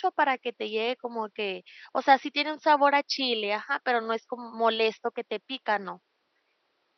para que te llegue como que, o sea, sí tiene un sabor a chile, ajá, pero no es como molesto que te pica, no.